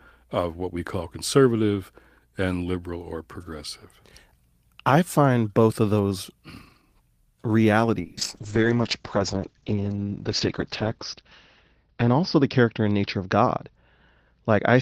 of what we call conservative and liberal or progressive. I find both of those realities very much present in the sacred text and also the character and nature of God. Like I